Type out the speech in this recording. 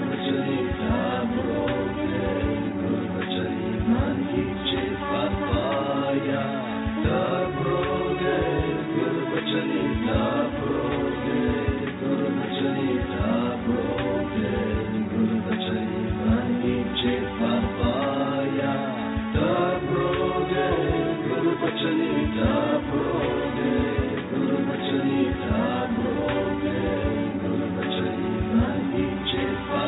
te